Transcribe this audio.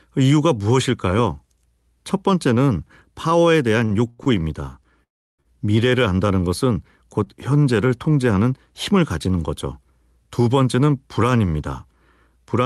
이유가 무엇일까요? 첫 번째는 파워에 대한 욕구입니다. 미래를 안다는 것은 곧 현재를 통제하는 힘을 가지는 거죠. 두 번째는 불안입니다. 불안은